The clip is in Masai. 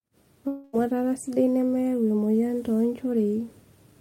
emuatata sidai nemeyau emoiyian toonchoorei